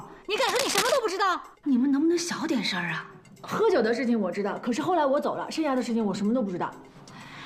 你敢说你什么都不知道？你们能不能小点声啊？喝酒的事情我知道，可是后来我走了，剩下的事情我什么都不知道。